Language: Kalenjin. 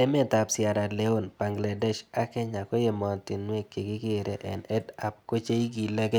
Emet ab Sierra leon, Bangladesh ak Kenya ko ematinwek che kikere EdHub ko che ikilig'ei